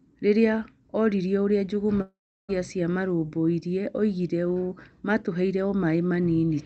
Rĩrĩa oririo ũrĩa njũgũma iria cia maamarũmbũirie, oigire ũũ: "Maatũheire o maĩ manini